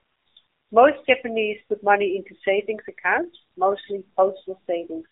Most Japanese put money into savings accounts, mostly postal savings.